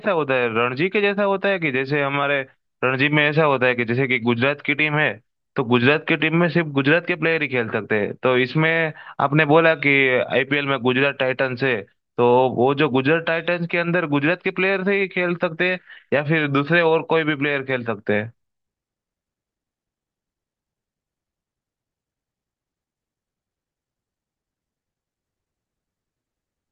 कैसा होता है रणजी के जैसा होता है कि जैसे हमारे रणजी में ऐसा होता है कि जैसे कि गुजरात की टीम है तो गुजरात की टीम में सिर्फ गुजरात के प्लेयर ही खेल सकते हैं तो इसमें आपने बोला कि आईपीएल में गुजरात टाइटंस है तो वो जो गुजरात टाइटंस के अंदर गुजरात के प्लेयर से ही खेल सकते हैं या फिर दूसरे और कोई भी प्लेयर खेल सकते हैं